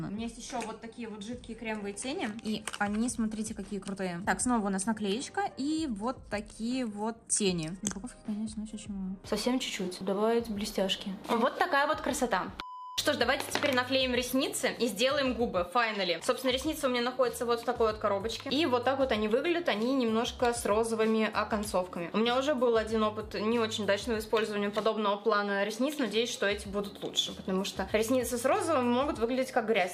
У меня есть еще вот такие вот жидкие кремовые тени, и они, смотрите, какие крутые. Так, Итак, снова у нас наклеечка и вот такие вот тени. Упаковки, конечно, очень чему. Совсем чуть-чуть. Добавить блестяшки. Вот такая вот красота. Что ж, давайте теперь наклеим ресницы и сделаем губы, finally. Собственно, ресницы у меня находятся вот в такой вот коробочке. И вот так вот они выглядят, они немножко с розовыми оконцовками. А, у меня уже был один опыт не очень дачного использования подобного плана ресниц. Надеюсь, что эти будут лучше, потому что ресницы с розовым могут выглядеть как грязь